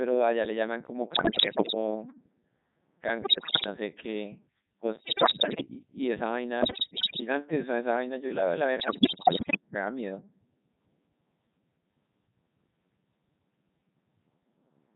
pero allá le llaman como cangrejo cangrejo de no sé qué, costero, algo así, y, y esa vaina es gigante, o sea, esa vaina yo la veo en la veo real y me muero, me da miedo.